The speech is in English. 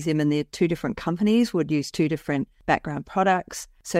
and they're two different companies would use two different background products. So